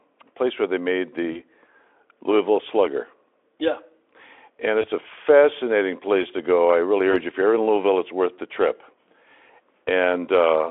place where they made the Louisville Slugger. Yeah. And it's a fascinating place to go. I really urge you, if you're in Louisville, it's worth the trip. And uh,